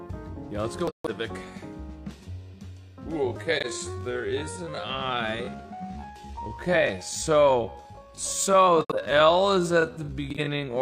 Yeah, let's go with civic. Ooh, okay, so there is an I. Okay, so, so the L is at the beginning